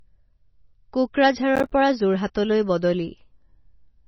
কোকৰাঝাৰৰ পৰা যোৰহাটলৈ বদলি